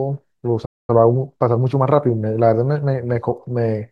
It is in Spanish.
o sea, lo hago mu- pasar mucho más rápido. Me- la verdad me, me, me, co- me-